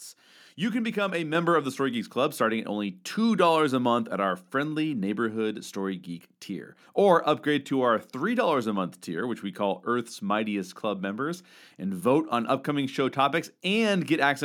You can become a member of the Story Geeks Club starting at only $2 a month at our friendly neighborhood Story Geek tier, or upgrade to our $3 a month tier, which we call Earth's Mightiest Club members, and vote on upcoming show topics and get access